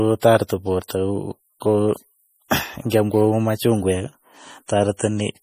kotareti poorto ko- ko ngiaam ko uuu machungwek taretin ii,